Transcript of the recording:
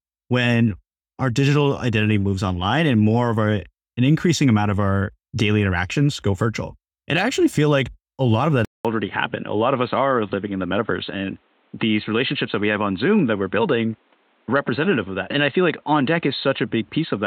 when our digital identity moves online and more of our an increasing amount of our daily interactions go virtual. And I actually feel like a lot of that has already happened. A lot of us are living in the metaverse and these relationships that we have on Zoom that we're building representative of that. And I feel like on deck is such a big piece of